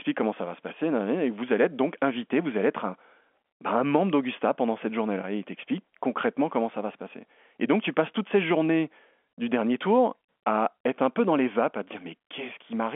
t'explique comment ça va se passer. Et vous allez être donc invité, vous allez être un, ben, un membre d'Augusta pendant cette journée-là. Et il t'explique concrètement comment ça va se passer. Et donc tu passes toutes ces journées du dernier tour à être un peu dans les vapes, à dire mais qu'est-ce qui m'arrive